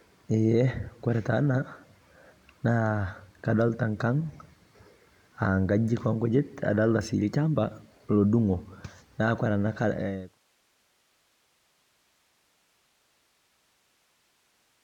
eee kore taa anaa naa kadolita nkang aa nkajijik enkujit nadolita sii lchampaa lodungoo naa kore nadamu tanadol ana siai naa ana aaku